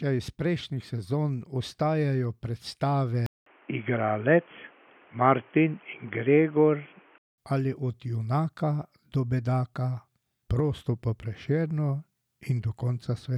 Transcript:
iz prejšnjih sezon ostajajo predstave Igralec, Martin in Gregor ali od junaka do bedaka, Prosto po Prešernu in Do konca